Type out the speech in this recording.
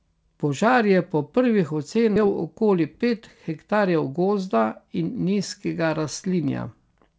Požar je po prvih ocenah zajel okoli pet hektarjev gozda in nizkega rastlinja.